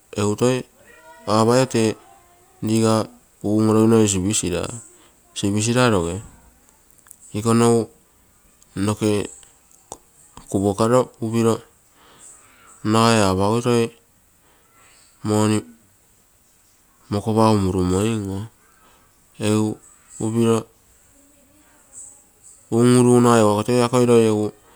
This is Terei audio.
to apai tee rigaa pun oroginoi sipisiraa, sipisiraa roge iko nogu noke kupokaku nagai akoi roi agugui money mokopiraa roge, egu un-urugu nagai egu toi akoi rugan